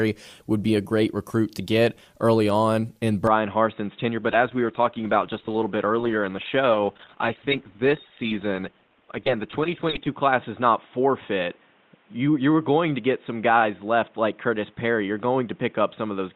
would be a great recruit to get early on in Bryan Harsin's tenure. But as we were talking about just a little bit earlier in the show, I think this season, again, the 2022 class is not forfeit you you were going to get some guys left like Curtis Perry. You're going to pick up some of those